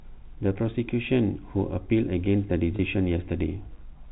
the prosecution who appealed against the decision yesterday